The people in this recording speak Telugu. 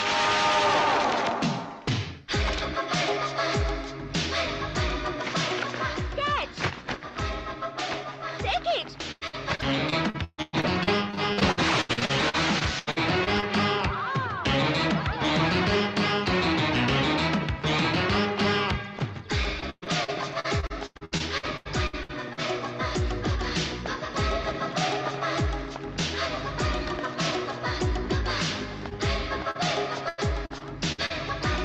pancakes.